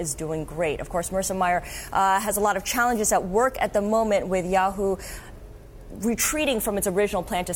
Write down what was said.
is doing great. Of course, Marissa Mayer uh, has a lot of challenges at work at the moment with Yahoo retreating from its original plan to